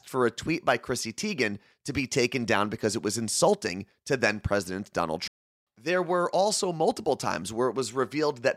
for a tweet by Chrissy Teigen to be taken down because it was insulting to then President Donald There were also multiple times where it was revealed that